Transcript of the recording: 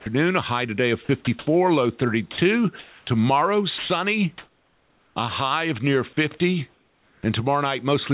afternoon. A high today of 54, low 32. Tomorrow, sunny, a high of near 50. And tomorrow night, mostly